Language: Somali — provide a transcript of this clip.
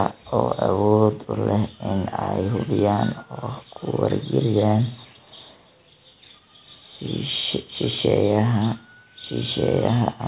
oo awood u leh in ay hubiyaan oo ku wargeliyaan shisheeyaha